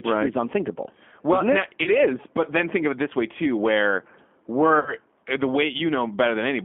right. is unthinkable. Well, it? Now, it is, but then think of it this way too, where we're the way you know better than